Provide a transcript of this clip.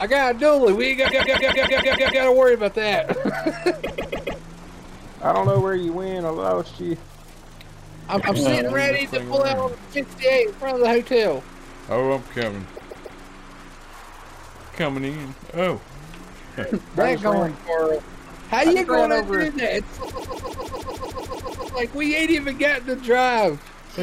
I got a dually. We ain't got to worry about that. I don't know where you went. I lost you. I'm sitting ready to pull out on 68 in front of the hotel. Oh, I'm coming. Coming in. Oh. that going How you going over do that? It's like we ain't even got the drive. I